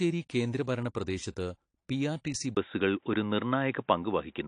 കേന്ദ്രഭരണപ്രദേശത്ത് PRTC ബസ്സുകൾ ഒരു നിർണായകപങ്ക് വഹിക്കുന്നു.